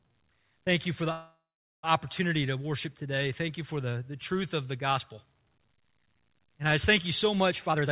Thank you for the opportunity to worship today. Thank you for the, the truth of the gospel. And I thank you so much, Father, as I,